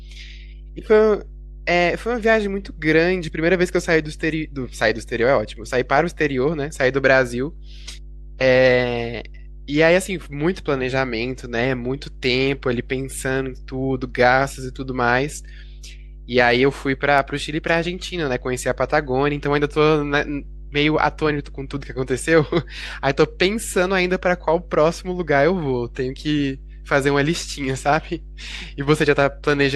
E foi, uma- é, foi uma viagem muito grande. Primeira vez que eu saí do exterior. Do, saí do exterior é ótimo. Eu Saí para o exterior, né? Saí do Brasil. É, E aí, assim, muito planejamento, né? Muito tempo ali pensando em tudo, gastos e tudo mais. E aí eu fui para o Chile e para Argentina, né? Conheci a Patagônia, então ainda tô né, meio atônito com tudo que aconteceu. Aí tô pensando ainda para qual próximo lugar eu vou. Tenho que fazer uma listinha, sabe? E você já tá planejando